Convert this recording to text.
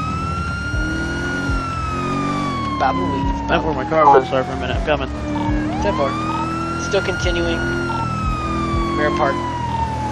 Baba weave. That's where my car was sorry for a minute. I'm coming. 10 4. Still continuing. Mirror Park.